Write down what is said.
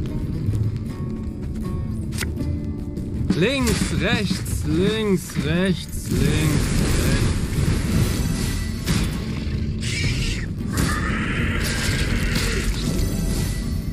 Links, rechts, links, rechts, links, rechts.